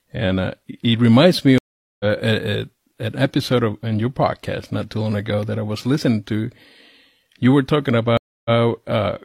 And uh, it reminds me a, a, a an episode of in your podcast not too long ago that I was listening to. You were talking about uh,